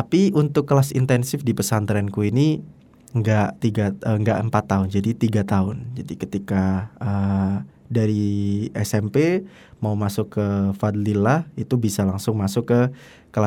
Tapi untuk kelas intensif di pesantrenku ini nggak tiga uh, nggak empat tahun jadi tiga tahun jadi ketika uh, dari SMP mau masuk ke Fadlillah itu bisa langsung masuk ke kelas